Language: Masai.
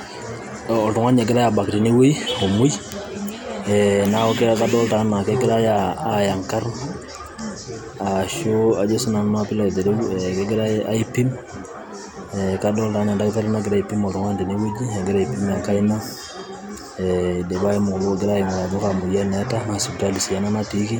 Oltung'ani egirai abak tenewei. Eh neeku kadolta enaa kegirai aaya nkarn ashu kajo sinanu naa pilo aitereu kegirai aipim, kadolta enaa edakitarii nagira aipim Oltung'ani tenewueji, egira aipim enkaina. Eh egirai aing'uraa ajo kaa moyain eeta. Na sipitali si ena natiiki.